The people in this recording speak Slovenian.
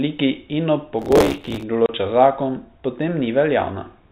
obliki in ob pogojih, ki jih določa zakon, potem ni veljavna.